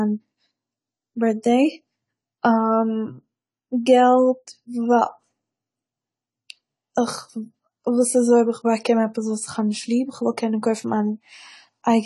בירט'דעי, געלט - ווייל איך- וואס איז אויב איך באקום עפעס וואס איך האב נישט ליב, איך וויל קענען קויפן מיינע אייגענע